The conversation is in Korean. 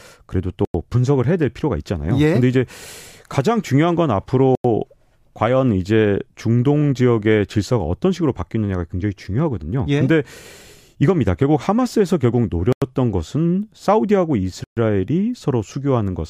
그래도 또 분석을 해야 될 필요가 있잖아요. 예. 근데 이제 가장 중요한 건 앞으로 과연 이제 중동 지역의 질서가 어떤 식으로 바뀌느냐가 굉장히 중요하거든요. 예. 근데 이겁니다. 결국 하마스에서 결국 노렸던 것은 사우디하고 이스라엘이 서로 수교하는